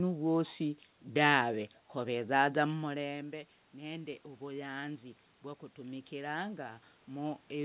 vwosi dave, kovezaza mmurembe nindi uvuyanzi vwakutumikiranga